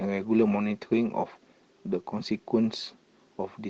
and regular monitoring of the consequences of